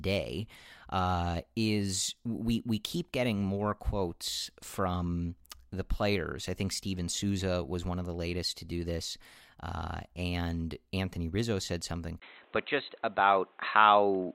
today uh, is we we keep getting more quotes from the players. I think Steven Souza was one of the latest to do this, uh, and Anthony Rizzo said something, but just about how